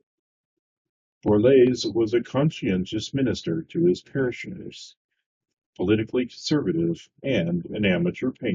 Borlase was a conscientious minister to his parishioners, politically conservative, and an amateur painter.